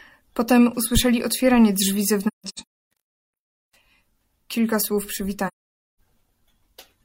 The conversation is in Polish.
"Potem usłyszeli otwieranie drzwi zewnętrznych, kilka słów przywitania."